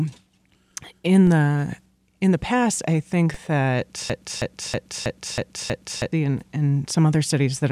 in the in the past, I think that see in, in some other cities that